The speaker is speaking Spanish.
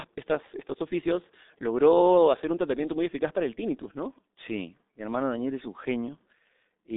estas, estos oficios, logró hacer un tratamiento muy eficaz para el tinnitus, ¿no? Sí, mi hermano Daniel es un genio y,